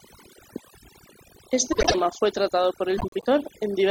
Este tema fue tratado por el pintor en